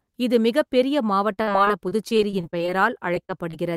இது மிகப்பெரிய மாவட்டமான புதுச்சேரியின் பெயரால் அழைக்கப்படுகிறது.